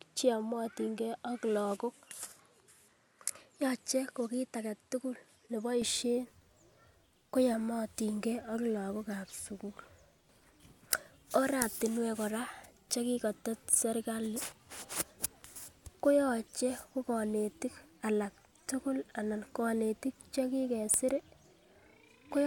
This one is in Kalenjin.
cheyomotin ak lagok yoche ko kit aketugul neboisie koyomotingee ak lagok ab sugul. Oratinwek kora chekikotet serkali koyoche ko konetik alak tugul anan konetik chekikesir